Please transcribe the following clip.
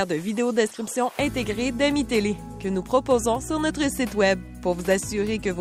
de description intégrée d'AMI-télé que nous proposons sur notre site Web pour vous assurer que vos